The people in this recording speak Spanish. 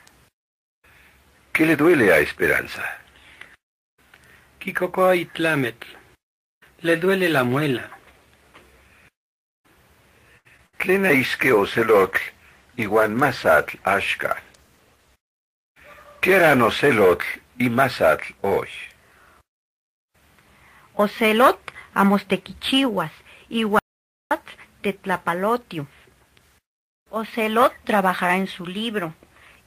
¿Qué le duele a Esperanza? Kikokoa y Le duele la muela. Tlena Isque Ocelotl, Iguan masat Ashka eran Ocelot y Mazatl hoy? Ocelot amostequichihuas y Mazatl tetlapalotio. Ocelot trabajará en su libro